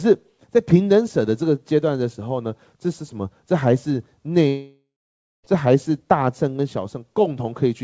是，在平等舍的这个阶段的时候呢，这是什么？这还是内这还是大乘跟小乘共同可以去